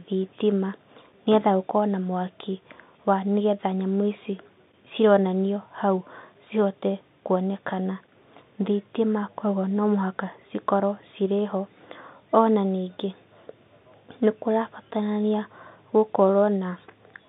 thitima, nĩgetha gũkorwo na mwaki, nĩgetha nyamũ ici cironanio hau cihote kuonekana. Thitima nomũhaka cikorwo cirĩ-ho, ona nĩngĩ, nĩ kũrabatarania gũkorwo na